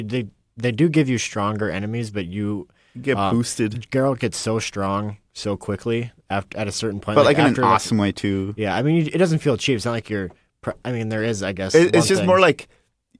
they, they do give you stronger enemies, but you, you get um, boosted. Geralt gets so strong so quickly after, at a certain point, but like, like in an awesome way too. Yeah, I mean, you, it doesn't feel cheap. It's not like you're. I mean, there is, I guess. It, it's just thing. more like